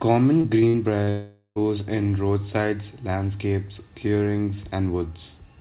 Common greenbrier grows in roadsides, landscapes, clearings and woods.